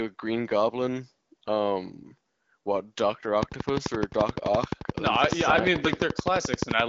Green Goblin, um, what Doctor Octopus or Doc Ock? No, I, yeah, I mean like they're classics, and I